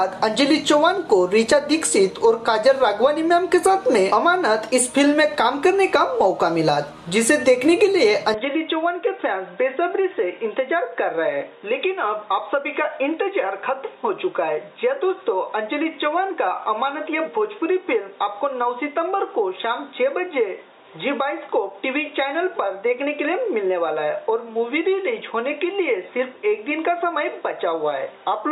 बाद अंजलि चौहान को रिचा दीक्षित और काजल राघवानी मैम के साथ में अमानत इस फिल्म में काम करने का मौका मिला जिसे देखने के लिए अंजलि चौहान के फैंस बेसब्री से इंतजार कर रहे हैं लेकिन अब आप सभी का इंतजार खत्म हो चुका है जय दोस्तों अंजलि चौहान का अमानत यह भोजपुरी फिल्म आपको 9 सितंबर को शाम छह बजे जी बाइस्कोप टीवी चैनल पर देखने के लिए मिलने वाला है और मूवी रिलीज होने के लिए सिर्फ एक दिन का समय बचा हुआ है आप